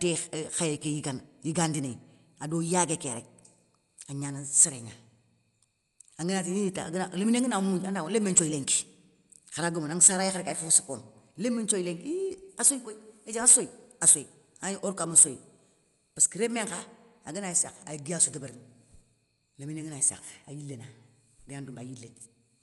té euuhh khayé ké yigana yigandinéy, ado yagué ké rek, agnana sérén gna. Anganti hin ta angana léminé ngana mougnou anawa lémé nthioyi linki, kharagomouni angue sara yakharé ké ay fofossoukono, lémé nthioyi linki iiiiiiiii assoyi koy édiom assoyi assoy ay or kami soy, passkeu rémé nkha, aganagni sakha ay guiya sou débérini, léminé ngana gni sakha, ayilé na. Déna ndoumbé ayiléna, déna